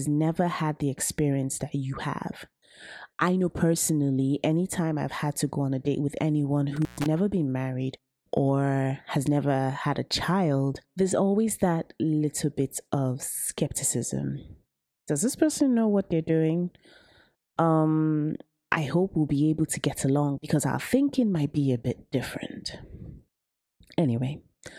never had the experience that you have. I know personally, anytime I've had to go on a date with anyone who's never been married or has never had a child, there's always that little bit of skepticism. Does this person know what they're doing? Um, I hope we'll be able to get along because our thinking might be a bit different. Anyway,